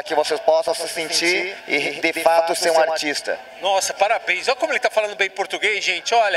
que vocês possam se sentir e de fato ser um artista. Nossa, parabéns. Olha como ele está falando bem português, gente. Olha,